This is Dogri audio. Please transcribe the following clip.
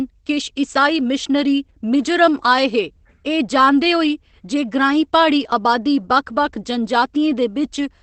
किश ईसाई मिशनरी मिजोरम आए हे एह्‌‌ जानदे होई जे ग्रांईं प्हाड़ी अबादी बक्ख बक्ख जनजातियें दे बिच्च